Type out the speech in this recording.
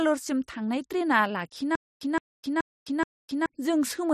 बांगाल'रसिम थांनाय ट्रेनआ लाखिनांगौ जों